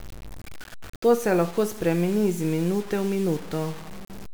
To se lahko spremeni iz minute v minuto.